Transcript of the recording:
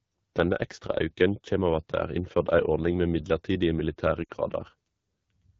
Denne ekstra auken kjem av at det er innførd ei ordning med midlertidige militære gradar.